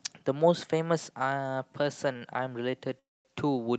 the most famous uh person I'm related to would